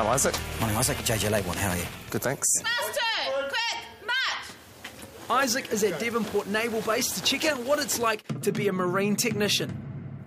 I'm Isaac. Morning, Isaac. JJ Laborn, how are you? Good, thanks. Master, quick, Isaac is at Devonport Naval Base to check out what it's like to be a Marine technician.